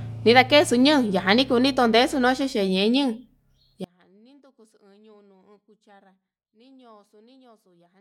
nidakexu ñun ndani kunii nitondexu yanii xhiñe'e